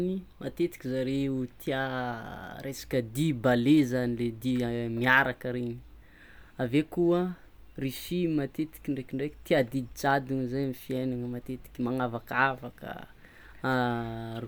matetiky zare tià resaka dihy ballet zany le dihy miaraka regny aveo koa Rusia matetiky ndrekindreky tia didy jadony zay amy fiaignana matetiky mzgnavakava ary